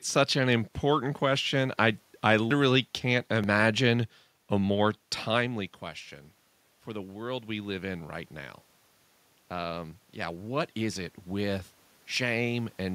such an important question. I I literally can't imagine a more timely question for the world we live in right now. Um, yeah, what is it with shame and